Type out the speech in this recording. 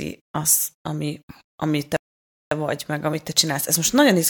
azt, ami amit te vagy, meg amit te csinálsz. Ez most nagyon